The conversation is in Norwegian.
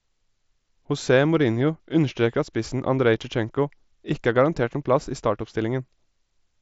José Mourinho understreker at spissen Andrej Sjevtsjenko ikke er garantert en plass i startoppstillingen.